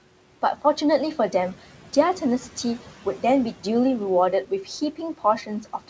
but fortunately for them their tenacity would then be duly rewarded with heaping portions of the